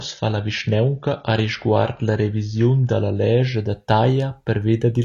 fa la vischnaunca arisguard la revisiun dalla lescha da taglia previda dil